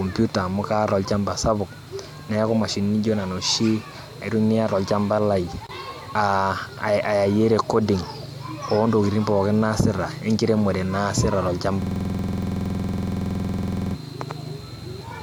kompyuta amu kaata olchamba sapuk neaku mashinini nijo nona oshi aitumia tolchamba lai ayayie recordings ontokitin pookin naasita wenkiremore naasita tolchamba